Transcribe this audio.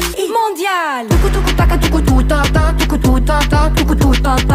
اي مونديال